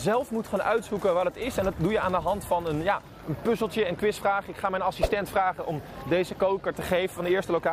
zelf moet gaan uitzoeken wat het is. En dat doe je aan de hand van een, ja, een puzzeltje, en quizvraag. Ik ga mijn assistent vragen om deze koker te geven van de eerste